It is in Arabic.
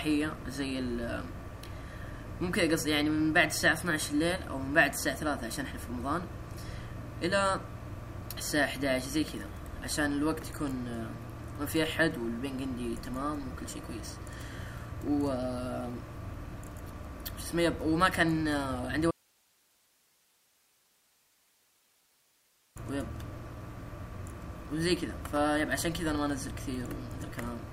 زي ال ممكن قصدي يعني من بعد الساعة 12 الليل أو من بعد الساعة 3 عشان احنا في رمضان إلى الساعة 11 زي كذا عشان الوقت يكون ما آه، في أحد والبنج عندي تمام وكل شيء كويس و آه، اسمه وما كان آه، عندي ويب وزي كذا فيب عشان كذا أنا ما أنزل كثير ومن الكلام